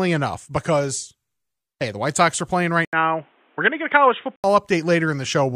enough, because hey, the White Sox are playing right now. We're going to get a college football update later in the show. We'll